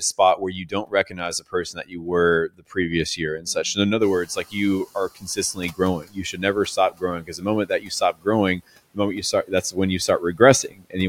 spot where you don't recognize the person that you were the previous year and mm-hmm. such. And in other words, like you are consistently growing. You should never stop growing because the moment that you stop growing, the moment you start, that's when you start regressing. And